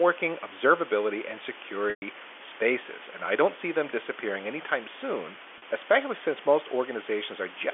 networking, observability, and security spaces. And I don't see them disappearing anytime soon, especially since most organizations are just